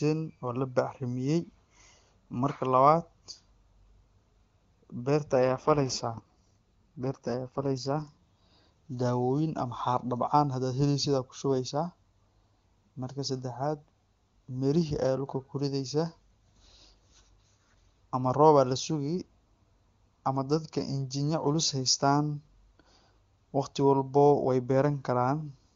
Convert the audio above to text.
oo labacrimiye, marka lawad berta ayaa faleysah, dawoyin ama xar dabcaan hadaa heleysid aa kushubeysah marka sedaxad mirihi ayaa dulka kurideysaah, ama rob aa lasugi ama dadka injinya culus haystan waqti walbawo way beran karan